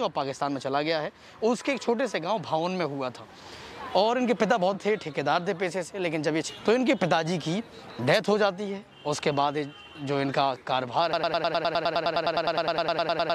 अब पाकिस्तान में चला गया है उसके एक छोटे से गाँव भावन में हुआ था और इनके पिता बहुत थे ठेकेदार थे पैसे से लेकिन जब ये छः तो इनके पिताजी की डेथ हो जाती है उसके बाद जो इनका कारोबार